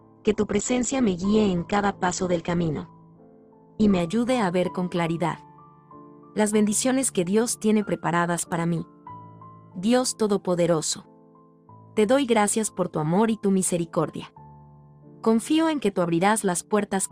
Que tu presencia me guíe en cada paso del camino. Y me ayude a ver con claridad las bendiciones que Dios tiene preparadas para mí. Dios Todopoderoso. Te doy gracias por tu amor y tu misericordia. Confío en que tú abrirás las puertas